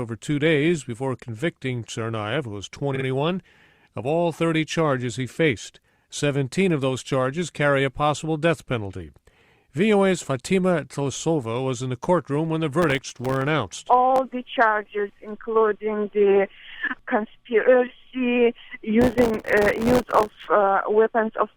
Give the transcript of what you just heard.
over two days before convicting Tsarnaev, who was 21, of all 30 charges he faced. 17 of those charges carry a possible death penalty. VOA's Fatima Tlisova was in the courtroom when the verdicts were announced. All the charges, including the conspiracy, using uh, use of uh, weapons of